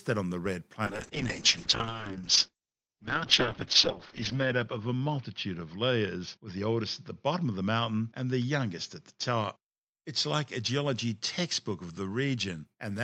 on the red planet in ancient times. Mount Sharp itself is made up of a multitude of layers, with the oldest at the bottom of the mountain and the youngest at the top. It's like a geology textbook of the region, and